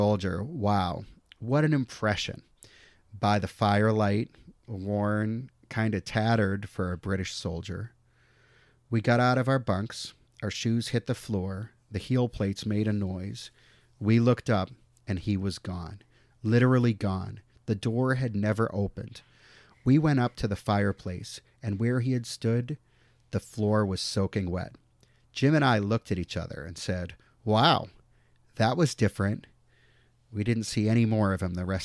soldier, wow, what an impression by the firelight, worn, kind of tattered for a British soldier. We got out of our bunks. Our shoes hit the floor. The heel plates made a noise. We looked up, and he was gone. Literally gone. The door had never opened. We went up to the fireplace, and where he had stood, the floor was soaking wet. Jim and I looked at each other and said, Wow, that was different. We didn't see any more of him the rest